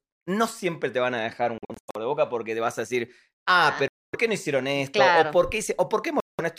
no siempre te van a dejar un buen sabor de boca porque te vas a decir, ah, ah. pero qué no hicieron esto? O, por qué ¿O por qué mostraron esto